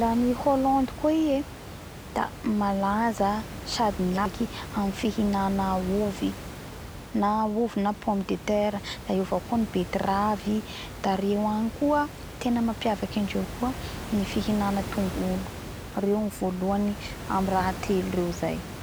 La ny Hollande koa i e da malaza sady mianky aminy fihinana ovy na pomme dia terre da eo avao koa ny betterave da reo agny koa atena mampiavaky andreo koa ny fihinana tongolo. Reo ny volohany amy raha telo teo zay